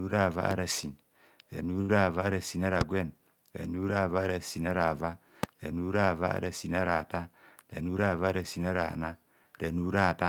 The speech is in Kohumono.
ranurava ara sub aratar, renurava ara sin ara gwen, ranurava ara sin ara ava, ranurava ara sin ara etar, ranu rava ara sin ara anar, ranuratar,